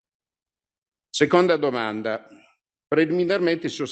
Seconda domanda. Preliminarmente si